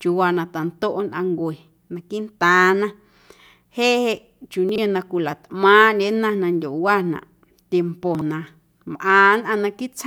chiuuwaa na taꞌndoꞌ nnꞌaⁿnncue naquiiꞌ ntaaⁿna. Jeꞌ jeꞌ chiuu niom na cwilatꞌmaaⁿꞌndyena na ndyowanaꞌ tiempo na mꞌaⁿ nnꞌaⁿ na naquiiꞌ